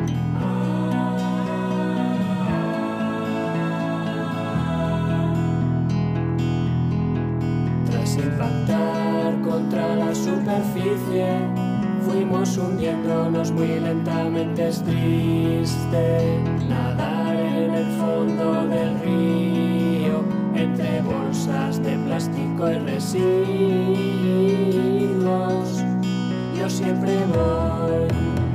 fuimos hundiéndonos muy lentamente, triste nadar en el fondo del río entre bolsas de plástico y residuos. Yo siempre voy,